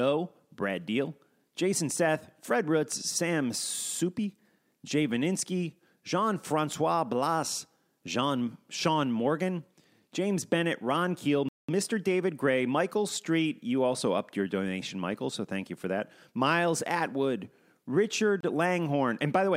Joe, Brad Deal, Jason Seth, Fred Roots, Sam Soupy, Jay Vaninsky, Jean Francois Blas, Jean Sean Morgan, James Bennett, Ron Keel, Mr. David Gray, Michael Street. You also upped your donation, Michael, so thank you for that. Miles Atwood, Richard Langhorn. And by the